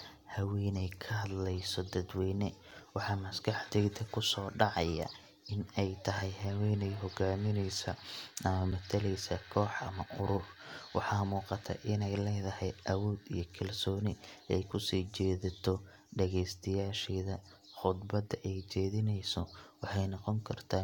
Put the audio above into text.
haweeney ka hadlayso dadweyne, waxa maskaxdayda ku soo dhacaya in ay tahay haweeney hogaaminaysa ama matalaysa koox ama urur. Waxaa muuqata inay leedahay awood iyo kalsooni ay ku soo jiidato dhegeystayaasheeda. Khudbadda ay jeedinayso waxay noqon kartaa